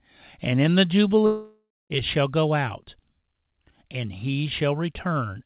And in the Jubilee it shall go out, and he shall return